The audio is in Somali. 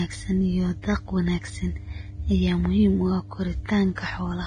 wanaagsan iyo daaq wanaagsan ayaa muhiim u ah koritaanka xoolaha.